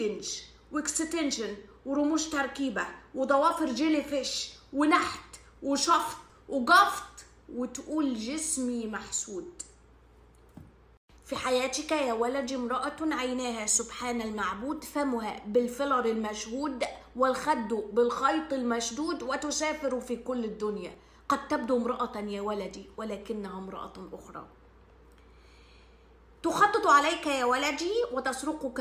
واكستنشن ورموش تركيبة وضوافر جيلي فيش ونحت وشفط وجفط وتقول جسمي محسود في حياتك يا ولدي امرأة عيناها سبحان المعبود فمها بالفلر المشهود والخد بالخيط المشدود وتسافر في كل الدنيا قد تبدو امرأة يا ولدي ولكنها امرأة أخرى تخطط عليك يا ولدي وتسرقك